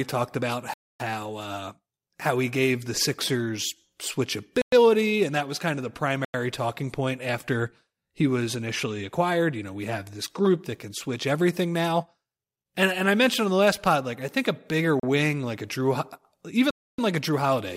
talked about how uh, how he gave the Sixers switchability, and that was kind of the primary talking point after he was initially acquired. You know, we have this group that can switch everything now and and I mentioned on the last pod, like I think a bigger wing, like a Drew, even like a Drew Holiday,